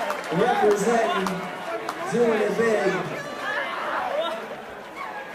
representing, doing it big.